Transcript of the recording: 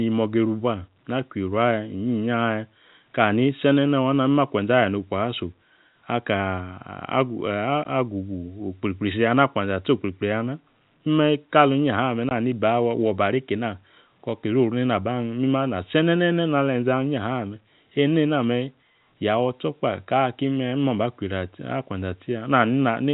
niniogo iru bua, na kwieru ya inyiyi aya kani senene wana imme akwa ze aya nopu aso aka agugu isi ya imme kali inyaha me nani ba wo obariki na koki iri oru ba him mime na senenene na li enze̱ ali inyaha enena me yayiotsi kpa kacki imme ya imme ba akwanze̱ atsi ya nano